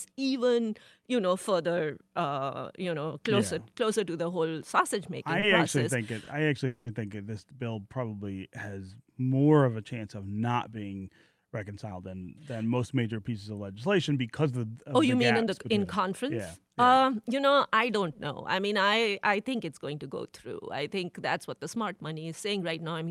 even, you know, further, uh, you know, closer, yeah. closer to the whole sausage making I process. Actually think it, I actually think it, this bill probably has more of a chance of not being – reconciled than than most major pieces of legislation because of, of oh you mean in the in conference yeah, yeah. Uh, you know i don't know i mean i i think it's going to go through i think that's what the smart money is saying right now i mean